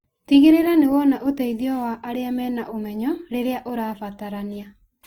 Tigĩrĩra nĩ wona ũteithio wa arĩa mena ũmenyo rĩrĩa ũrabataranĩa.